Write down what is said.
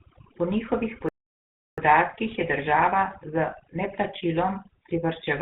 Po njihovih podatkih je država z neplačilom privarčevala